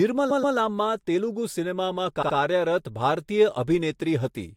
નિર્મલામ્મા તેલુગુ સિનેમામાં કાર્યરત ભારતીય અભિનેત્રી હતી.